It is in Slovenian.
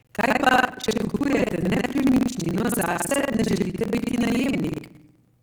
Kaj pa, če kupujete nepremičnino zase, ne želite biti najemnik?